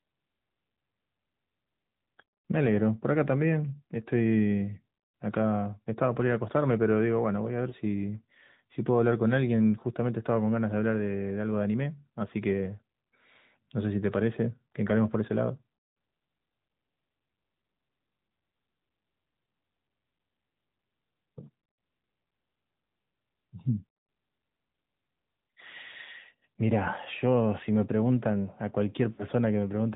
Me alegro. Por acá también. Estoy acá. Estaba por ir a acostarme, pero digo, bueno, voy a ver si, si puedo hablar con alguien. Justamente estaba con ganas de hablar de, de algo de anime, así que no sé si te parece que encaremos por ese lado. Ujú. Mira, yo si me preguntan a cualquier persona que me pregunte,